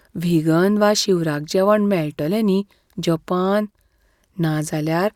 Vegan वा शिवराक जेवण मेळटलें न्ही जपान? नाजाल्यार